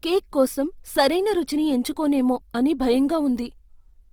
Cake కోసం సరైన రుచిని ఎంచుకోనేమో అని భయంగా ఉంది.